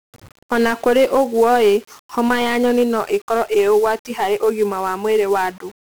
O na kũrĩ ũguo, homa ya nyoni no ĩkorwo ĩ ũgwati harĩ ũgima wa mwĩrĩ wa andũ.